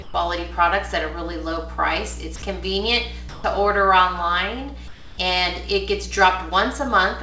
quality products at a really low price. It's convenient to order online and it gets dropped once a month